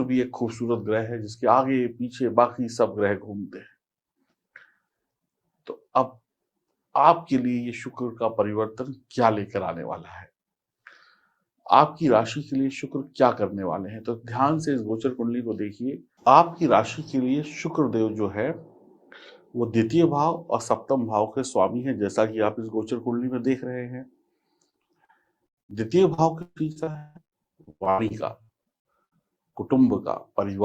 भी एक खूबसूरत ग्रह है जिसके आगे पीछे बाकी सब ग्रह घूमते हैं तो अब आपके लिए ये शुक्र का परिवर्तन क्या लेकर आने वाला है आपकी राशि के लिए शुक्र क्या करने वाले हैं तो ध्यान से इस गोचर कुंडली को देखिए आपकी राशि के लिए शुक्र देव जो है वो द्वितीय भाव और सप्तम भाव के स्वामी है जैसा कि आप इस गोचर कुंडली में देख रहे हैं द्वितीय भाव किस चीज का है वाणी का कुटुंब का परिवार